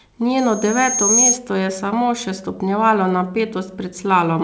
Njeno deveto mesto je samo še stopnjevalo napetost pred slalomom.